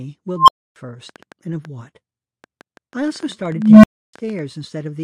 me will first and of what. I also started stairs instead of the